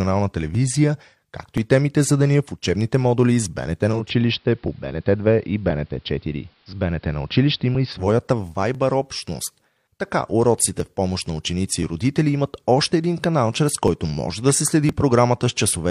национална телевизия, както и темите за деня в учебните модули с БНТ на училище по БНТ 2 и БНТ 4. С БНТ на училище има и своята Viber общност. Така, уроците в помощ на ученици и родители имат още един канал, чрез който може да се следи програмата с часовете